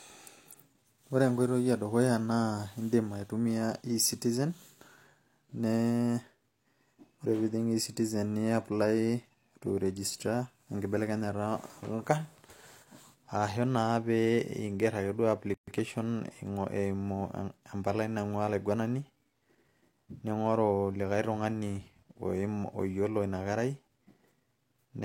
ore enkoitoi e dukuya naa indim aa e citizen nee ore piijing e citizen ni apply to registra enkibelekenyata oonkarn aashu ake naa piingerr ake duo application eimu empalai naing'ua olaiguanani ning'oru lijkay tung'ani oyiolo ina kerai